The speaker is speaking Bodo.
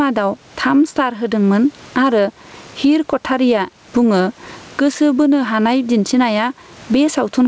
मादाव थाम स्टार होदोंमोन आरो हीर क'ठारीया बुङो, गोसो बोनो हानाय दिन्थिनाया बे सावथुनखौ